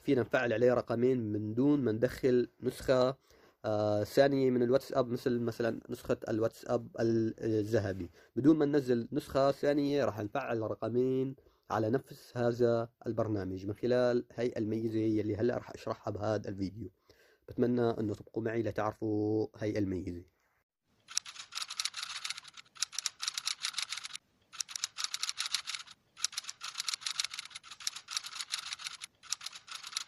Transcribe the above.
فينا نفعل عليه رقمين من دون ما ندخل نسخة آه ثانية من الواتساب مثل مثلا نسخة الواتساب الذهبي بدون ما ننزل نسخة ثانية راح نفعل رقمين على نفس هذا البرنامج من خلال هاي الميزة يلي هلأ راح أشرحها بهذا الفيديو بتمنى أنه تبقوا معي لتعرفوا هاي الميزة